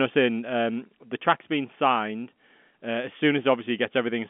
us in. Um, the track's been signed. Uh, as soon as obviously he gets everything